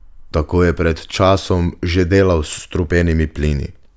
Tako je pred časom že delal s strupenimi plini.